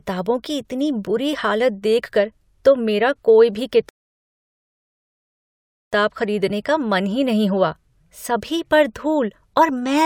किताबों की इतनी बुरी हालत देखकर तो मेरा कोई भी किताब खरीदने का मन ही नहीं हुआ, सभी पर धूल और मैल